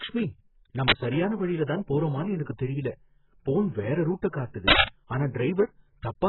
லக்ஷ்மி, நம்ம சரியான வழியில தான் போறோமானு எனக்கு தெரியல. ஃபோன் வேற ரூட்ட காட்டுது ஆனா டிரைவர் தப்பான